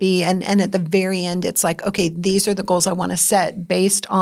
be, and and at the very end, it's like okay, these are the goals I want to set based